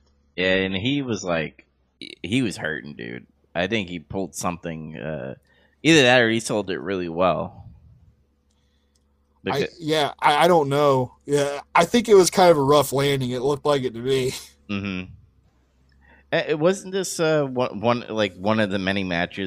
Yeah, and he was like, he was hurting, dude. I think he pulled something. Uh, either that or he sold it really well. Because... I, yeah, I, I, don't know. Yeah, I think it was kind of a rough landing. It looked like it to me. Mm-hmm. It wasn't this uh, one, one like one of the many matches